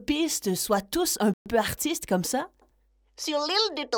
utopistes soient tous un peu artistes comme ça? Sur l'île